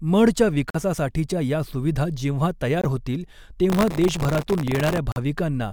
मढ़च्या विकासासाठीच्या या सुविधा जेव्हा तयार होतील, तेव्हा देशभरातून येणाऱ्या भाविकांना